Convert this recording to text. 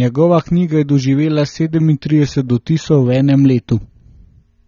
Njegova knjiga je doživela sedemintrideset dotisov v enem letu.